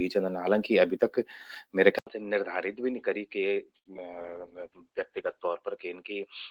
जंदन, हालांकि, म्येरा ख्याल से अभि तक म्येरा ख्याल से निर्धारित भी नि करी के व्यक्तिगत तौर पर केन कि इथ्या